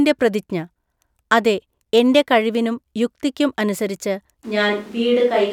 പ്രതിജ്ഞ അതെ, എന്റെ കഴിവിനും യുക്തിക്കും അനുസരിച്ച് ഞാൻ വീട്